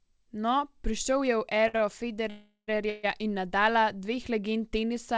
No, prišel je v ero Federerja in Nadala, dveh legend tenisa,